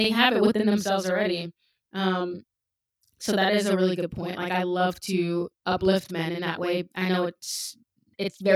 they have it within themselves already. Um so that is a really good point. Like I love to uplift men in that way. I know it's it's very